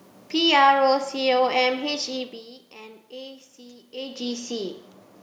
P R O C O M H E B and A C A G C